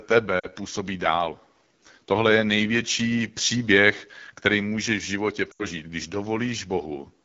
tebe působí dál. Tohle je největší příběh, který můžeš v životě prožít, když dovolíš Bohu,